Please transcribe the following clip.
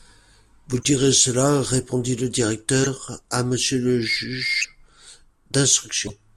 Vous direz cela, répondit le directeur, à monsieur le juge d’instruction...